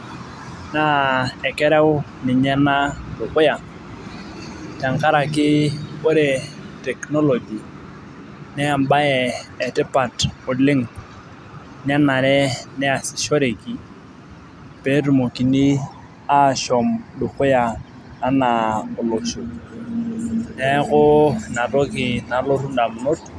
naa ekeretu ninye ena dukuya. tenkaraki ore technology naa ebae etipat oleng menare neesishoreki, pee etumokini aashom dukuya anaa olosho. neeku Ina toki nalotu damunot